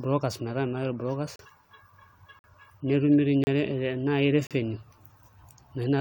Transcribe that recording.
irbrokers metaa meetai irbrokers netumi toi ninye revenue